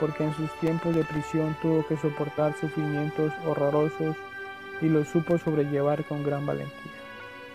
porque en sus tiempos de prisión tuvo que soportar sufrimientos horrorosos y los supo sobrellevar con gran valentía.